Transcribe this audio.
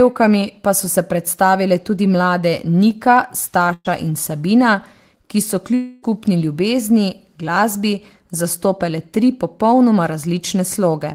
pevkami pa so se predstavile tudi mlade Nika, Staša in Sabina, ki so kljub skupni ljubezni, glasbi, zastopale tri popolnoma različne sloge.